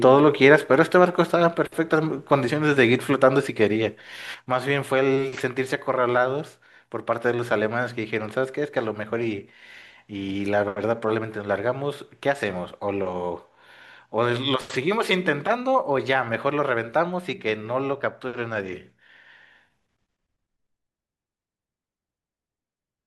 todo lo quieras, pero este barco estaba en perfectas condiciones de seguir flotando si quería. Más bien fue el sentirse acorralados por parte de los alemanes que dijeron, ¿sabes qué? Es que a lo mejor y y la verdad, probablemente nos largamos. ¿Qué hacemos? ¿O lo, o lo seguimos intentando o ya, mejor lo reventamos y que no lo capture nadie?